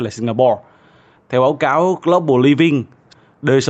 là Singapore. Theo báo cáo Global Living đời